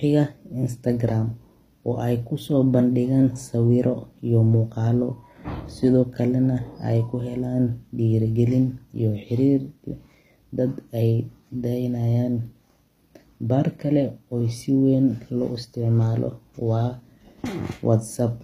waxeey soo bandigaan sawiiro, waxeey helaan xariirin,